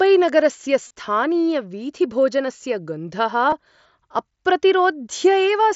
मुम्बैनगरस्य स्थानीयवीथिभोजनस्य गन्धः अप्रतिरोध्य एव अस्ति!